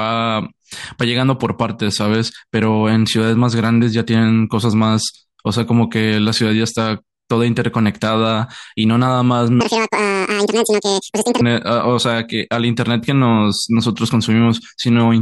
va, va llegando por partes, ¿sabes? Pero en ciudades más grandes ya tienen cosas más, o sea, como que la ciudad ya está toda interconectada y no nada más me refiero a, co- a, a internet, sino que pues este internet, a- o sea, que al internet que nos, nosotros consumimos, sino